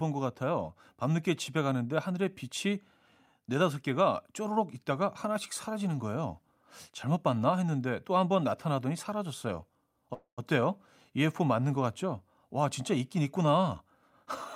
본 것 같아요. 밤늦게 집에 가는데 하늘에 빛이 네다섯 개가 쪼르륵 있다가 하나씩 사라지는 거예요. 잘못 봤나 했는데 또한번 나타나더니 사라졌어요. 어때요? UFO 맞는 것 같죠? 와, 진짜 있긴 있구나.